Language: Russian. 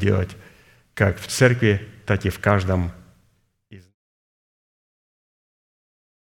делать как в церкви, так и в каждом из нас.